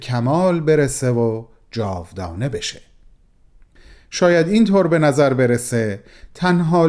کمال برسه و جاودانه بشه شاید اینطور به نظر برسه تنها